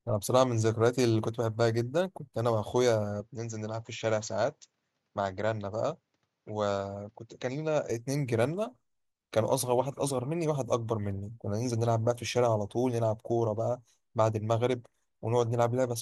انا بصراحه من ذكرياتي اللي كنت بحبها جدا كنت انا واخويا بننزل نلعب في الشارع ساعات مع جيراننا بقى وكنت كان لنا اتنين جيراننا كان اصغر واحد اصغر مني واحد اكبر مني كنا ننزل نلعب بقى في الشارع على طول نلعب كوره بقى بعد المغرب ونقعد نلعب لعبه